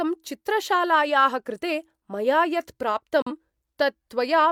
चित्रशालायाः कृते मया यत् प्राप्तं तत् त्वया